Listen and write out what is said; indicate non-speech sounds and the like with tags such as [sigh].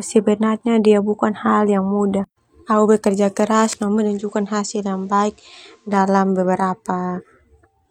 sebenarnya ndia bukan hal yang mudah, au bekerja keras no menunjukkan hasil yang baik dalam beberapa [hesitation]